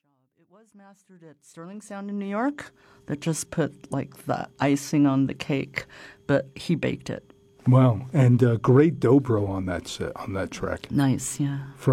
job. It was mastered at Sterling Sound in New York. That just put like the icing on the cake, but he baked it. Wow, and uh, great dobro on that set, on that track. Nice, yeah. From